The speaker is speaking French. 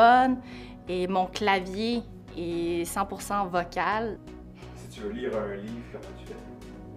et mon clavier est 100% vocal. Si tu veux lire un livre, comment tu